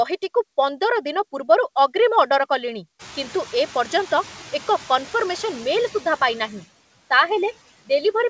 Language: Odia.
ବହିଟିକୁ ପନ୍ଦର ଦିନ ପୂର୍ବରୁ ଅଗ୍ରୀମ ଅର୍ଡର କଲିଣି, କିନ୍ତୁ ଏ ପର୍ଯ୍ୟନ୍ତ ଏକ କନଫର୍ମେସନ୍ ମେଲ୍ ସୁଦ୍ଧା ପାଇନାହିଁ। ତା'ହେଲେ ଡେଲିଭରି